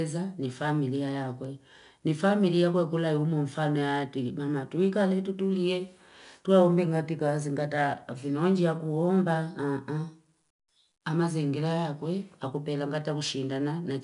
ni familia yakwe ni familia kwakolya ni mfano waki tumika tutulie twaumbi ngati kazi ngataa vinonji akuomba amazingira akwe akupenda ngata kushindana ni